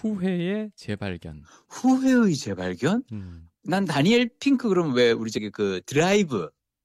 후회의 재발견. 후회의 재발견? 음. 난 다니엘 핑크 그럼 왜 우리 저기 그 드라이브?